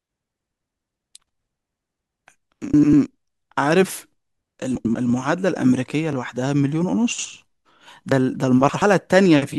مم، عارف الم- المعادلة الأمريكية لوحدها مليون ونص ده ال- ده المرحلة التانية